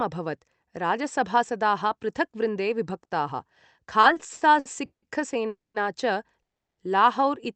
अभवत्, राजसभासदाः पृथक् वृन्दे विभक्ताः, खाल्सा सिक्ख सेना च लाहौर्